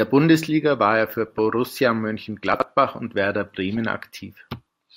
Bundesliga war er für Borussia Mönchengladbach und Werder Bremen aktiv.